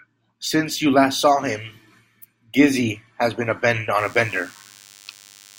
Since you last saw him, Gussie has been on a bender.